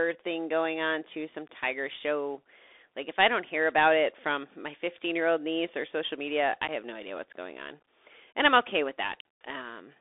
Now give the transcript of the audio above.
thing going on too, some tiger show. Like if I don't hear about it from my 15 year old niece or social media, I have no idea what's going on, and I'm okay with that. Um,